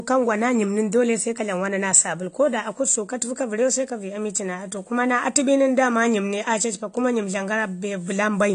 ka ngwa naa nyim nən dolle se ka dlamu wana naa saabul. Ko da akuk sau ka təfu ka vəreu se ka vəyi ami ci naa atu, kuma naa atu bin daama nyim ne a cacpa, kuma nyim dlamən gara be bəlam bai.